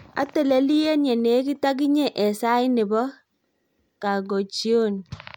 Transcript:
Ateleli eng ye lekit akinye eng sait ne bo kagojinoi.